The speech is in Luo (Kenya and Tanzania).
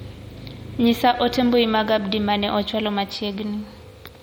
Nyisa ote mbui mag Abdi ma ne ochwalo machiegni.